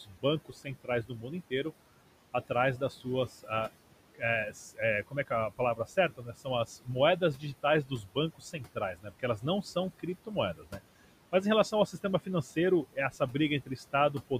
bancos centrais do mundo inteiro atrás das suas ah, é, é, como é que é a palavra certa, né? São as moedas digitais dos bancos centrais, né? Porque elas não são criptomoedas, né? Mas em relação ao sistema financeiro, é essa briga entre Estado,